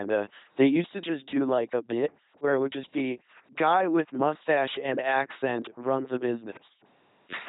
they used to just do like a bit where it would just be guy with mustache and accent runs a business.